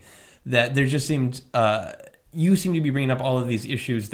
That there just seemed uh, you seem to be bringing up all of these issues